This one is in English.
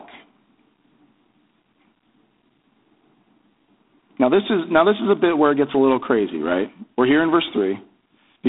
Now this is now this is a bit where it gets a little crazy, right? We're here in verse 3.